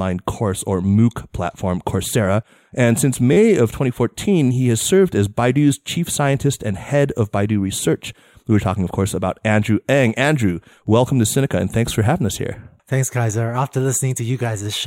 online course or MOOC platform Coursera. And since May of 2014, he has served as Baidu's chief scientist and head of Baidu Research. We were talking, of course, about Andrew Ng. Andrew, welcome to Sinica and thanks for having us here. Thanks, Kaiser. After listening to you guys'